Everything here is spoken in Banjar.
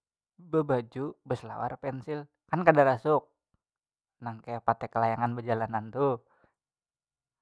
bebaju beselawar pensil kan kada rasuk nang kaya patek kalayangan bejalanan tu